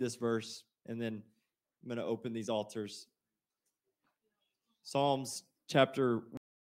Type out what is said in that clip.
this verse, and then I'm going to open these altars. Psalms chapter 118,